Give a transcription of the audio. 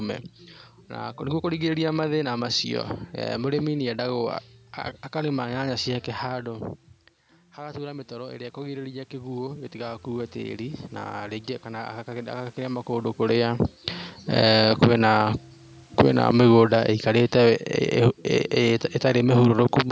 yũme, na nĩguo kũgirĩrĩria mathina macio, mũrĩmi nĩendagwo akarĩma nyanya ciake handũ, hagaturwo mĩtaro irĩa ĩkũgirĩrĩrio kĩguo gĩtigakue tĩri, na rĩngĩ kana agakĩrĩma kũndũ kũrĩa kwĩna mĩgũnda ĩikarĩte ĩtarĩ mĩhurũrũku